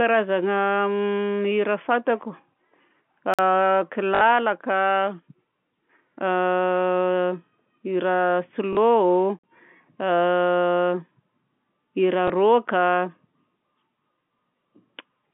karazagna hira fantako: kilalaka, hira slow, hira rock a,